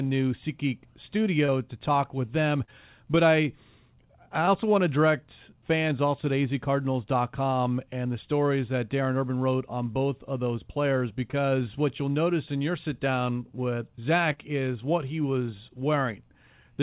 new SeatGeek studio to talk with them, but I I also want to direct fans also to azcardinals.com and the stories that Darren Urban wrote on both of those players because what you'll notice in your sit down with Zach is what he was wearing. The